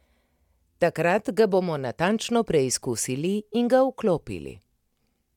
Takrat ga bomo natančno preizkusili in ga vklopili.